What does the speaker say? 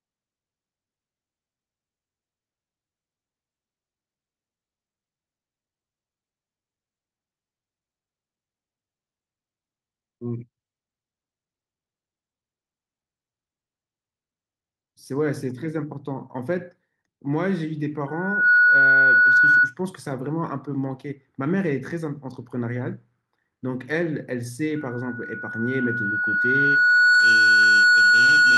Mhm. C'est ouais, c'est très important. En fait, moi, j'ai eu des parents, euh, parce que je, je pense que ça a vraiment un peu manqué. Ma mère, elle est très en- entrepreneuriale. Donc, elle, elle sait, par exemple, épargner, mettre de côté. Et, et vraiment, mon père,